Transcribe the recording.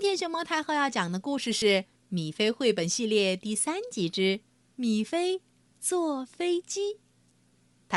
天熊猫太后要讲的故事是《米菲绘本系列》第三集之《米菲坐飞机》，它